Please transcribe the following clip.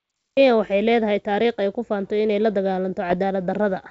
Kenya waxay leedahay taariikh ay ku faanto inay la dagaalanto cadaalad darada.